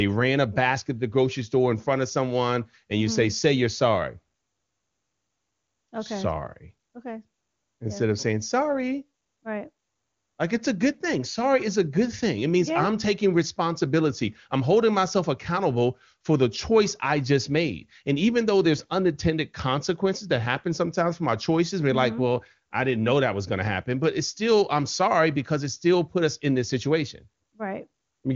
They ran a basket at the grocery store in front of someone, and you mm-hmm. say, "Say you're sorry." Okay. Sorry. Okay. Instead yeah. of saying sorry. Right. Like it's a good thing. Sorry is a good thing. It means yeah. I'm taking responsibility. I'm holding myself accountable for the choice I just made. And even though there's unintended consequences that happen sometimes from our choices, we're mm-hmm. like, well, I didn't know that was going to happen, but it's still I'm sorry because it still put us in this situation. Right. Let me